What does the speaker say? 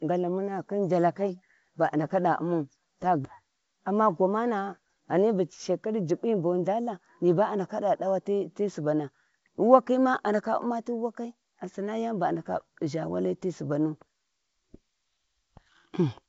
ngalamuna ghi. Khun njalakhi a ndaka da umau amma gwamana’a ghani bu shekai jiɓɓi boni lthaltha mi ba a ndaka da dawa ti subana wuwakhi ma a ndaku uma ti wundakhi a Sinna yani bu a ndaka zhawali te bu banu.